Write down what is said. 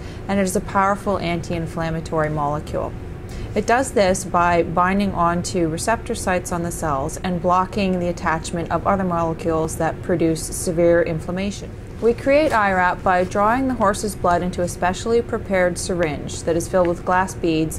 and it is a powerful anti inflammatory molecule. It does this by binding onto receptor sites on the cells and blocking the attachment of other molecules that produce severe inflammation. We create IRAP by drawing the horse's blood into a specially prepared syringe that is filled with glass beads